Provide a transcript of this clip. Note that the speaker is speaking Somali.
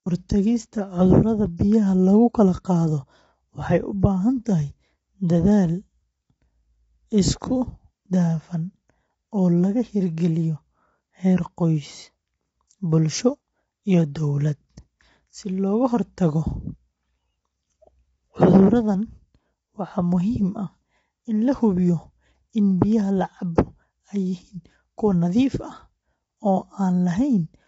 Hortaagista cudurrada biyaha lagu kala qaado waxay u baahan tahay dadaal isku dhafan oo laga hirgaliyo heer qoys, bulsho iyo dowladba. Si looga hortago cudurradan, waxaa muhiim ah in la hubiyo in biyaha la cabo ay yihiin kuwo nadiif ah oo aan lahayn